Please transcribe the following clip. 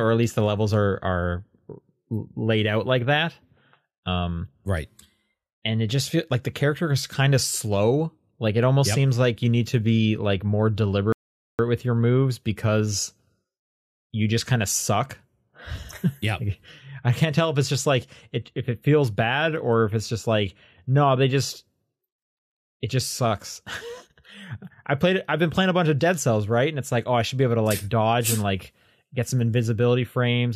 or at least the levels are are laid out like that. Um, right and it just feels like the character is kind of slow. Like it almost yep. seems like you need to be like more deliberate with your moves because you just kind of suck. Yeah. like, I can't tell if it's just like it, if it feels bad or if it's just like no, they just it just sucks. I played I've been playing a bunch of Dead Cells, right? And it's like, oh, I should be able to like dodge and like get some invincibility frames